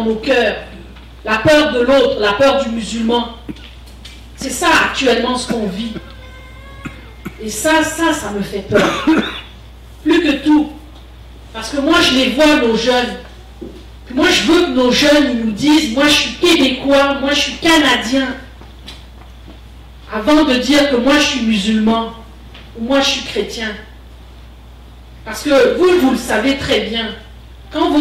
nos cœurs, la peur de l'autre, la peur du musulman. C'est ça actuellement ce qu'on vit. Et ça, ça, ça me fait peur. Plus que tout. Parce que moi, je les vois, nos jeunes. Moi, je veux que nos jeunes ils nous disent, moi, je suis québécois, moi, je suis canadien. Avant de dire que moi, je suis musulman moi je suis chrétien. Parce que vous, vous le savez très bien. Quand vos